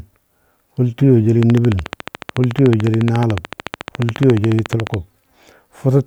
fʊltiyo jeli nəbəl, fʊltiyo jəli naaləb, fʊltiyo jeli tʊlkʊb. fʊtətaal,